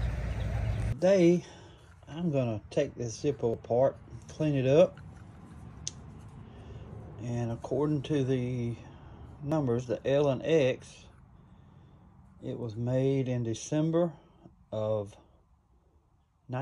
Today, I'm gonna take this Zippo apart, clean it up, and according to the numbers, the L and X, it was made in December of